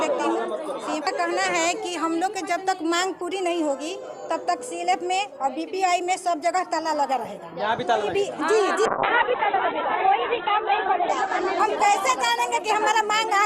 देखती हूँ कहना है कि हम लोग के जब तक मांग पूरी नहीं होगी तब तक सीएलएफ में और बीपीआई में सब जगह ताला लगा रहेगा यहाँ भी ताला भी, जी जी यहाँ भी ताला लगेगा कोई भी काम नहीं करेगा हम कैसे जानेंगे कि हमारा मांग आ